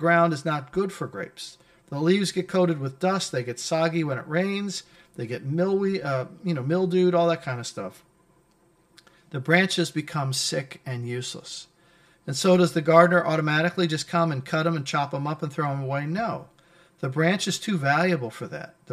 ground is not good for grapes. The leaves get coated with dust, they get soggy when it rains, they get mildewy, uh, you know, mildewed, all that kind of stuff. The branches become sick and useless. And so, does the gardener automatically just come and cut them and chop them up and throw them away? No. The branch is too valuable for that. The